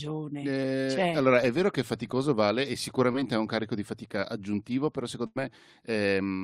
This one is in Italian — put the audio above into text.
ragione. Eh, cioè... Allora, è vero che è faticoso, vale, e sicuramente è un carico di fatica aggiuntivo, però secondo me ehm,